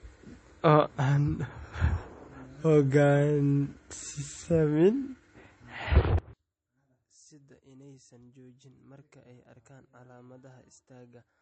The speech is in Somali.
hoggaansamin xeerarka waddooyinka, sida inaysan joojin marka ay arkaan calaamadaha istaagga